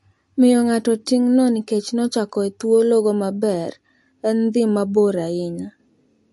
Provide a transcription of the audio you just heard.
Miyo ng'ato ting'no nikech nochako e thuologo maber en dhi mabor ahinya.